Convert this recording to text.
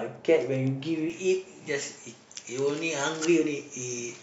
but cat when you give you eat just eat he only hungry only eat